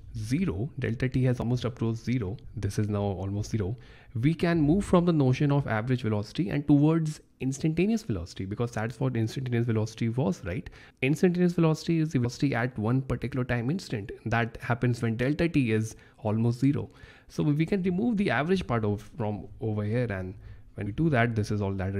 0, delta t has almost approached 0, this is now almost 0, we can move from the notion of average velocity and towards instantaneous velocity because that's what instantaneous velocity was, right? Instantaneous velocity is the velocity at one particular time instant. That happens when delta t is almost 0. So we can remove the average part of from over here and when we do that, this is all that